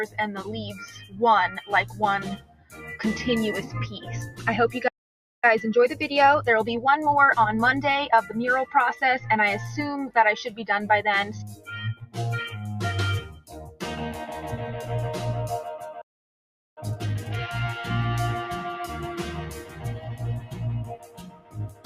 and the leaves one, like one continuous piece. I hope you guys enjoy the video. There will be one more on Monday of the mural process and I assume that I should be done by then.